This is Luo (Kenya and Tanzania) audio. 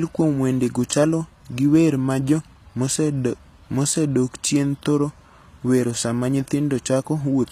kuom wendego chalo gi wer ma jo mosedok chien thoro wero sama nyithindo chako wuotho.